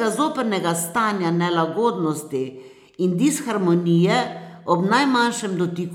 zoprnega stanja nelagodnosti in disharmonije ob najmanjšem dotiku